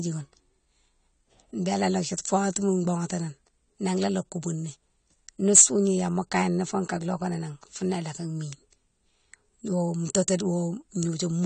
saguiighounne bélé alodjati fo watima boughane tini, nanné alo koubouni, ni sougna yama kani fo ka lokana nan, foune né aloka gni, o toutou wo, o gnodio